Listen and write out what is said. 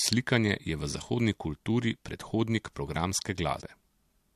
slikanje je v zahodni kulturi predhodnik programske glasbe.